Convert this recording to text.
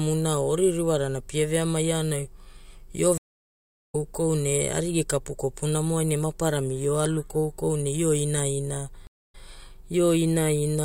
o oririwarana pie veamai aonai pio ve koukou ne arigi kapu kopunamo ai maparami io alu koukou ne io inaina